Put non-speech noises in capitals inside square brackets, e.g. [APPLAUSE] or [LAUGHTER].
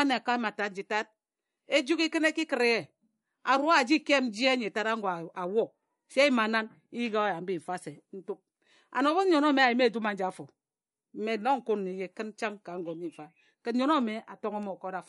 anakae mma ta nji tat ejughi kǝn e ki kǝt ye a rua a ji kep nje nyi tat ago a wo se n yima nan n yighi oyo mbi mfa se n tup an [UNINTELLIGIBLE] ebhu nnyen ome a yimi ejum aji afo mme nong n kun na eye kǝn chang ka ngun nyi mfa. Ken nnyen ome a tonghǝm m okot a